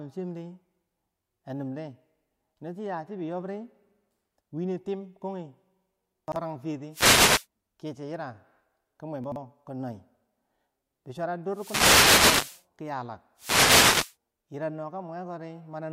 kabimshiyem di na numde, no chi ya shibi yob di wi ne tim konge torang fiye ti keche yira ki mwambo ki noi bi sura dur ki no mwabo kiyala, yira noka mwegekori mana